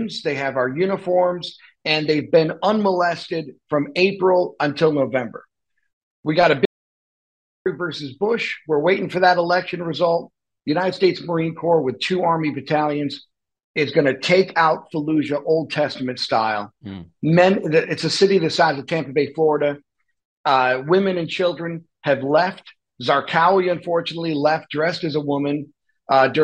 they have our uniforms, and they've been unmolested from April until November. We got a big Kerry versus Bush. We're waiting for that election result. The United States Marine Corps with two Army battalions is going to take out Fallujah Old Testament style. Mm. Men, it's a city the size of Tampa Bay, Florida. Uh, women and children have left. Zarqawi, unfortunately, left dressed as a woman uh, during